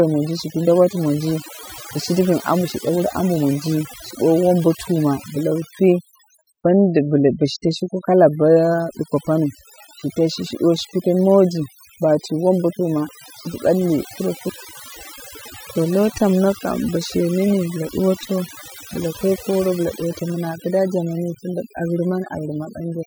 monji shi bowu wombotuma bla wu twu. Banda, bo shi tashi ko kala bo duko paniu, shiyashi shi duwo shi pete moji, ba ywi wombotuma shiji ɓabni puro puro. Yto lo tamno kam bo she nene bla duwoto, bla koi koro bla duwoto mina, kida jaman me aurimani aurima banje